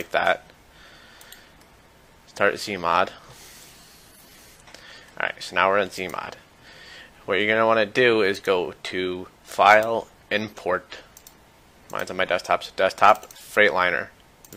that. Start Zmod. Alright, so now we're in Zmod. What you're going to want to do is go to File, Import, Mine's on my desktop. So desktop, Freightliner,